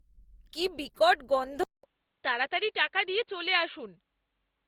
কি বিকট গন্ধ। তাড়াতাড়ি টাকা দিয়ে চলে আসুন।